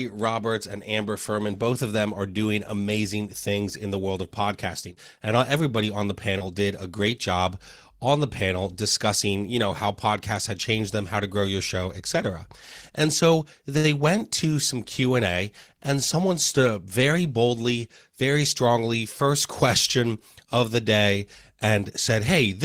Roberts and Amber Furman, both of them are doing amazing things in the world of podcasting. And everybody on the panel did a great job on the panel discussing, you know, how podcasts had changed them, how to grow your show, etc. And so they went to some Q&A and someone stood up very boldly, very strongly, first question of the day and said, "Hey,